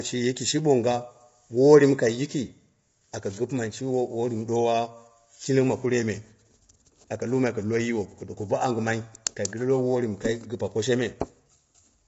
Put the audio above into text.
shi yiki shi mongo, wori mɨ kai yiki aka gɨpɨmai shimi wori mɨ ɗuwa jiling ma kurei me, aka lumai ka loi yiwo, bo ka doko bo an gɨmai, kai gire lowo wori mɨ kai gɨpa poshe me